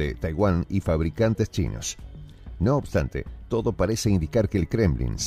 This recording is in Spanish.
de Taiwán y fabricantes chinos. No obstante, todo parece indicar que el Kremlin se